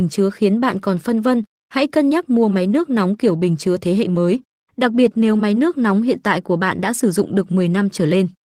chứa khiến bạn còn phân vân, hãy cân nhắc mua máy nước nóng kiểu bình chứa thế hệ mới, đặc biệt nếu máy nước nóng hiện tại của bạn đã sử dụng được 10 năm trở lên.